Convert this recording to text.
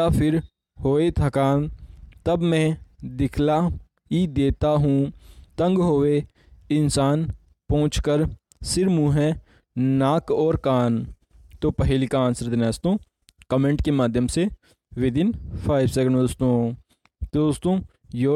फिर होए थकान तब मैं दिखला ही देता हूँ तंग होए इंसान पहुँच कर सिर मुँह नाक और कान तो पहेली का आंसर देना दोस्तों कमेंट के माध्यम से विद इन फाइव सेकेंड दोस्तों तो दोस्तों योर